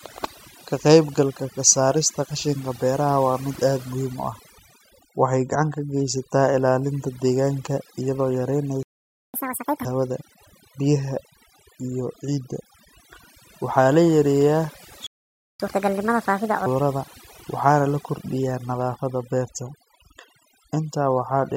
Ka qaybgalka ka saarista qashinka beeraha waa mid aad muhiim u ah. Waxay gacan ka geysataa ilaalinta deegaanka, iyadoo yaraynaysa wasakheynta hawada, biyaha iyo ciidda. Waxaa la yareeyaa suurtagalnimada faafidda cudurrada, waxaana la kordhiyaa nadaafadda beerta. Intaa waxaa